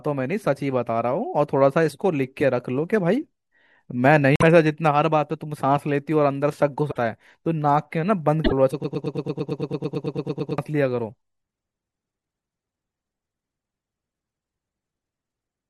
में नहीं सच ही बता रहा हूँ और थोड़ा सा इसको लिख के रख लो कि भाई मैं नहीं ऐसा जितना हर बात पे तुम सांस लेती हो और अंदर शक घुसाता है तो नाक के ना बंद लो ऐसा कुछ सांस लिया करो